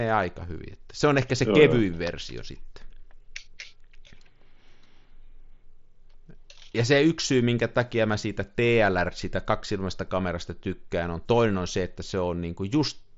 aika hyvin. Että se on ehkä se Joo, kevyin jo. versio sitten. Ja se yksi syy, minkä takia mä siitä TLR, sitä kaksilmästä kamerasta tykkään, on toinen on se, että se on niinku just